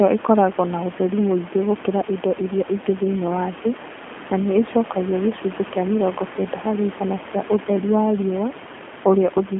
ĩkoragwo na ũtheri mũingĩ gũkĩra indo iria ingĩ thĩinĩ wa thĩ, na nĩ ĩcokagia gĩcunjĩ kĩa mĩrongo kenda harĩ igana kĩa ũtheri wa riũa ũrĩa